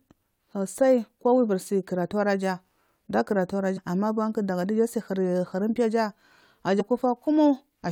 sosai kowa viri si karatu araja duwu akaratu araja amma abakudaga da dija asi huri umpiyaja naja aku fa kumu